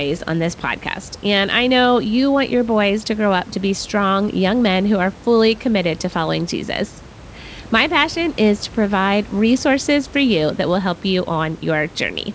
on this podcast, and I know you want your boys to grow up to be strong young men who are fully committed to following Jesus. My passion is to provide resources for you that will help you on your journey.